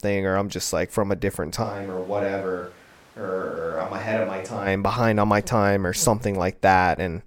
or I'm just like from a different time or whatever, or I'm ahead of my time, behind on my time, or something like that, and